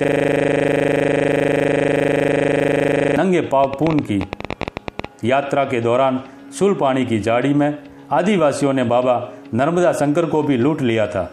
नंगे पाव पूर्ण की यात्रा के दौरान सुलपाणी की जाड़ी में आदिवासियों ने बाबा नर्मदा शंकर को भी लूट लिया था